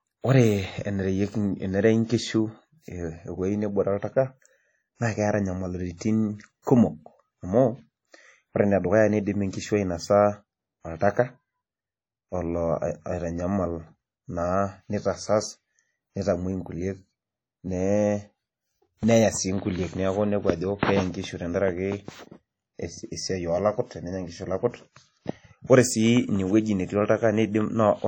Ore enerei nkishu wuejitin neebore oltaka, naa keeta inyamalitin kumok amu ore ene dukuya tenenya nkishu oltaka, olo oianyama naa, nitasaas. nitamuoi nkulie neye. meya sii nkulie, neeku keye nkishu te nkaraki ilaput, tenenya nkishu ilaput. ore sii ine wueji neitu aikata eput